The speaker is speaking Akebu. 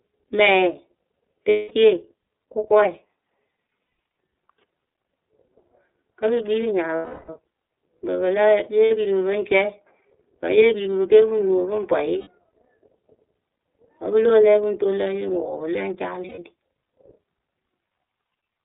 mɛɛperecee kʊkɔɛ kǝ pɨ kpii rɨ nyarɨwǝ ŋpǝ pɨ lǝǝ yee pɩri pɨ pɨŋ cɛ wǝ́ yee piri pɨ ke pɨŋ nuŋ pɨ ŋ pwɛyɩ wǝ́ pɨ lo lɛ pɨŋ toŋ lǝ yɨŋ wʊʊ pǝ lɨŋ caa le ŋ ri.